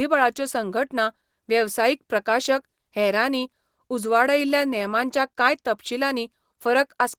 बुध्दिबळाच्यो संघटना, वेवसायीक प्रकाशक, हेरांनी, उजवाडायिल्ल्या नेमांच्या कांय तपशीलांनी फरक आसपाक